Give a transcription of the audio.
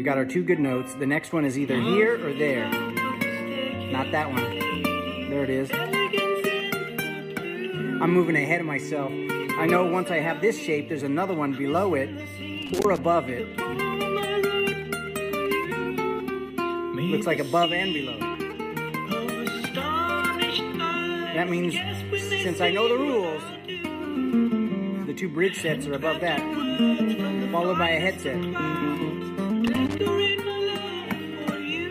got our two good notes. The next one is either here or there. Not that one. There it is. I'm moving ahead of myself. I know once I have this shape, there's another one below it or above it. Looks like above and below. That means since I know the rules, the two bridge sets are above that, followed by a headset.